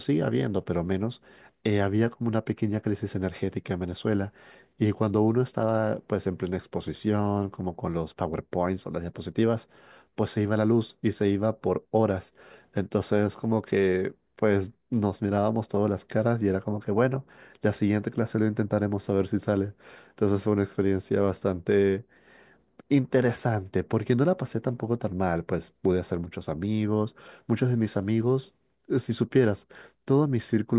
sigue habiendo, pero menos. eh, había como una pequeña crisis energética en Venezuela y cuando uno estaba pues en plena exposición, como con los PowerPoints o las diapositivas, pues se iba la luz y se iba por horas. Entonces como que pues nos mirábamos todas las caras y era como que bueno, la siguiente clase lo intentaremos a ver si sale. Entonces fue una experiencia bastante interesante porque no la pasé tampoco tan mal, pues pude hacer muchos amigos, muchos de mis amigos, eh, si supieras, todo mi círculo